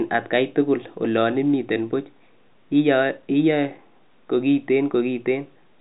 atgai tukul olom imiten buch iyoe iyoe kokiten